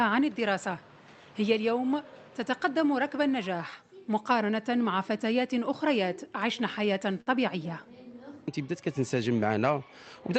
عن الدراسة هي اليوم تتقدم ركب النجاح مقارنة مع فتيات أخريات عشن حياة طبيعية انت بدات كتنسجم معنا وبدات